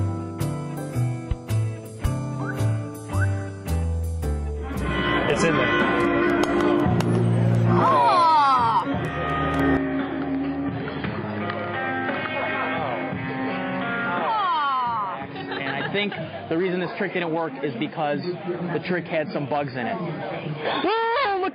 that's in there. Oh! And I think the reason this trick didn't work is because the trick had some bugs in it. Whoa, look